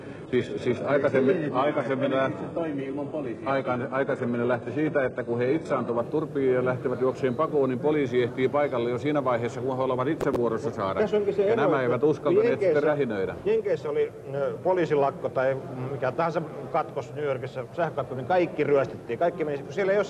Siis, siis aikaisemmin, siis- aikaisemmin, siis aikaisemmin, aikaisemmin lähti siitä, että kun he itse antavat turpiin ja lähtevät juokseen pakoon, niin poliisi ehtii paikalle jo siinä vaiheessa, kun he olivat itse vuorossa saada. ja nämä eivät uskaltaneet niin sitten rähinöidä. Jenkeissä oli poliisilakko tai mikä tahansa katkos New Yorkissa, sähkökatko, niin kaikki ryöstettiin. Kaikki meni, siellä ei ole